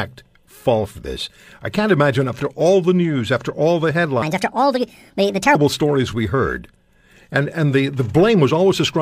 fall for this. I can't imagine after all the news, after all the headlines, after all the the, the terrible stories we heard, and and the, the blame was always ascribed